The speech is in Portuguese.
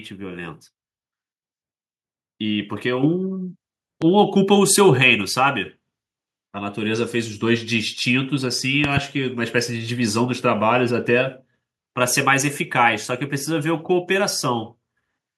violenta. E porque um, um ocupa o seu reino, sabe? A natureza fez os dois distintos, assim, eu acho que uma espécie de divisão dos trabalhos até para ser mais eficaz. Só que precisa ver o cooperação.